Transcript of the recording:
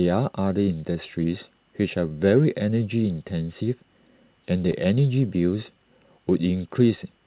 there are other industries which are very energy intensive and their energy bills would increase